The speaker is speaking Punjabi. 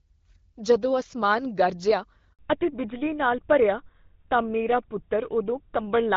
ਜਦੋਂ ਅਸਮਾਨ ਗਰਜਿਆ ਅਤੇ ਬਿਜਲੀ ਨਾਲ ਭਰਿਆ ਤਾਂ ਮੇਰਾ ਪੁੱਤਰ ਉਦੋਂ ਕੰਬਣ